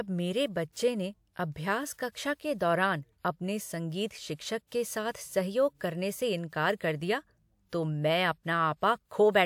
जब मेरे बच्चे ने अभ्यास कक्षा के दौरान अपने संगीत शिक्षक के साथ सहयोग करने से इनकार कर दिया तो मैं अपना आपा खो